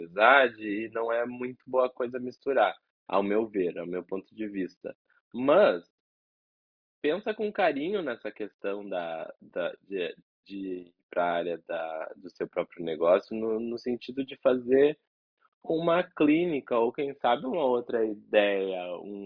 amizade e não é muito boa coisa misturar, ao meu ver, ao meu ponto de vista. Mas pensa com carinho nessa questão da, da, de, de ir para a área da, do seu próprio negócio, no, no sentido de fazer Uma clínica, ou quem sabe uma outra ideia,